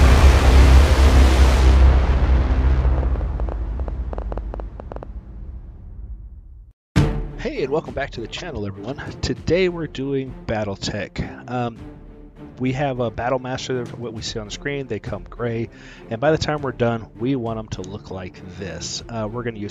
Hey and welcome back to the channel everyone. Today we're doing Battletech. Um, we have a battle master what we see on the screen they come gray and by the time we're done we want them to look like this uh, we're going to use